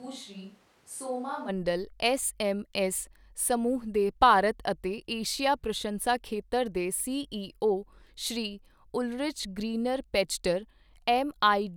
Sushri Soma Mondal, SMS ਸਮੂਹ ਦੇ ਭਾਰਤ ਅਤੇ ਏਸ਼ੀਆ ਪਰਸ਼ਨਸ਼ਾ ਖੇਤਰ ਦੇ CEO Shri Ulrich Greiner Pachter,